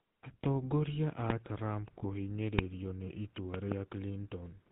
Atongoria a Trump kũhinyĩrĩrio nĩ itua rĩa Clinton